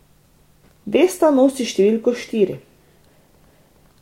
Vesta nosi številko štiri.